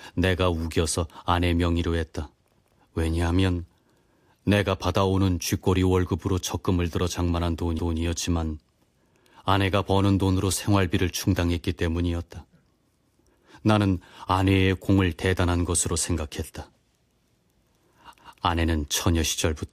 내가 우겨서 아내 명의로 했다. 왜냐하면 내가 받아오는 쥐꼬리 월급으로 적금을 들어 장만한 돈이었지만 아내가 버는 돈으로 생활비를 충당했기 때문이었다. 나는 아내의 공을 대단한 것으로 생각했다. 아내는 처녀 시절부터